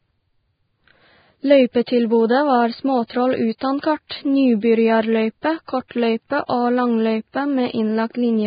Løypetilbodet var småtroll utan kart, nybyrjarløype, kortløype og langløype med innlagt